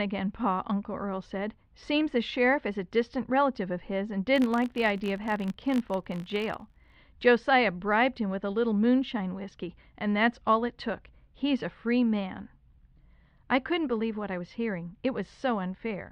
again, Pa, Uncle Earl said. Seems the sheriff is a distant relative of his and didn't like the idea of having kinfolk in jail. Josiah bribed him with a little moonshine whiskey, and that's all it took. He's a free man. I couldn't believe what I was hearing. It was so unfair.